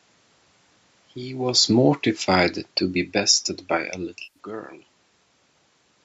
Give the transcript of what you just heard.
He was mortified to be bested by a little girl.